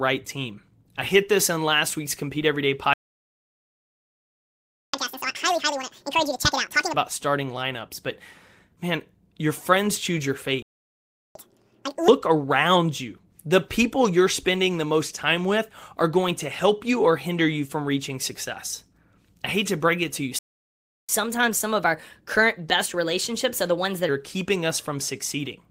right team. I hit this on last week's Compete Everyday podcast, and so I highly, highly want to encourage you to check it out, talking about starting lineups. But man, your friends choose your fate. Like, look around you. The people you're spending the most time with are going to help you or hinder you from reaching success. I hate to break it to you. Sometimes some of our current best relationships are the ones that are keeping us from succeeding.